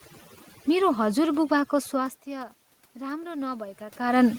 मेरो हजुरबुबाको स्वास्थ्य राम्रो नभएका कारण